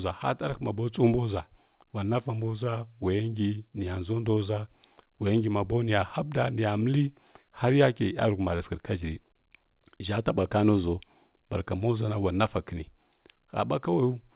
ʒwa har tərahə ma bo tsəv mbw ʒwa wa nɗa mbw ʒwa wa yəngi nə ya dʒa ndo ʒwa wa yə ngi mabo nə ya məlli har yakə yarəghuma rə sə səghə ka ʒhi ri ʒha taɓa kanə ʒwao barka mo ʒwa na wa na fa kinyi ho ɓa kawayo